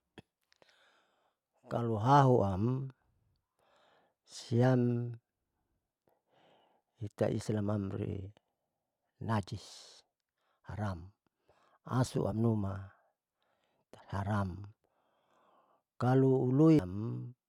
kalohahuam siam itai selamam ruinajis haram asu amnuma haram kalo uluinam